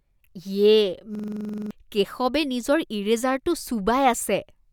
ইয়ে! কেশৱে নিজৰ ইৰেজাৰটো চোবাই আছে।